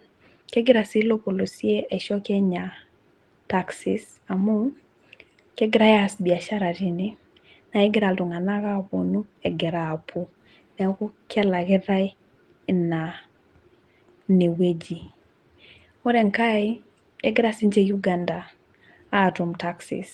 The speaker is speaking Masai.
kegirae sii ilo polosie aisho Kenya taxes amu kegirae aas biashara tene, naa kegira iltunganak aapuonu, egira aapuo. neeku kelakitae Ina ine wueji. ore enkae kegira sii ninche Uganda aatum taxes